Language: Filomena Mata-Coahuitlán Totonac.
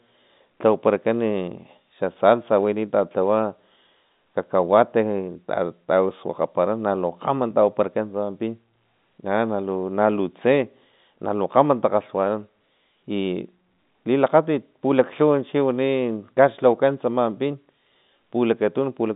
tlawaparakan xa salsa winti tatlawa cacahuate e ta ta suakgapara kgama tawaparakan tsama pin kana lutse nalu kgama takgaxwanani lilakgatit pulaklhuwa chiwani kaxlhawakan tsamapin pulakatun